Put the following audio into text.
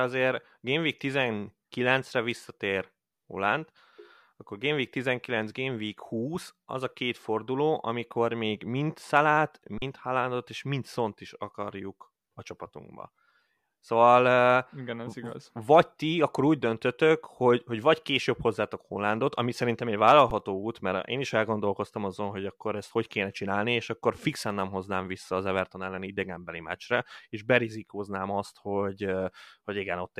azért Game Week 19-re visszatér Holland, akkor Game Week 19, Game Week 20, az a két forduló, amikor még mind Szalát, mind Halándot és mind Szont is akarjuk a csapatunkba. Szóval Igen, ez igaz. vagy ti akkor úgy döntötök, hogy, hogy vagy később hozzátok Hollandot, ami szerintem egy vállalható út, mert én is elgondolkoztam azon, hogy akkor ezt hogy kéne csinálni, és akkor fixen nem hoznám vissza az Everton elleni idegenbeli meccsre, és berizikóznám azt, hogy, hogy igen, ott